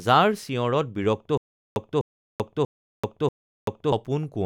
যাৰ চিঞঁৰত বিৰক্ত সপোন